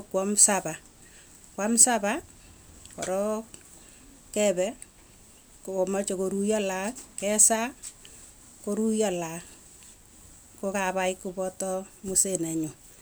kopokwam sapa, kwam sapa korook kepe kokamache koruiyo laak ke saa, koruiyo laak, kokapai kopoto musee nenyu,